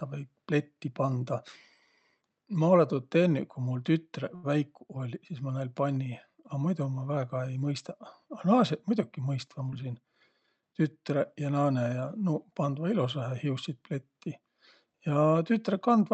ei pletti pandaq. Ma olõ tuud tennüq, ku mul tütreq väikuq olliq. Sis ma näiul panni, a muido ma väega ei mõistaq. A naasõq muidoki mõistvaq mul siin, tütreq ja naanõ ja. Nuuq pandvaq ilosahe hiussit pletti ja tütreq kandvaq